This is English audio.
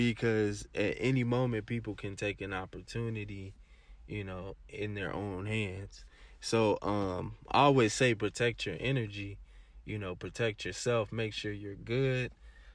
because at any moment people can take an opportunity, you know, in their own hands. So um, I always say protect your energy, you know, protect yourself, make sure you're good.